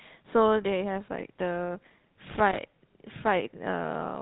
so they have like the fried fried uh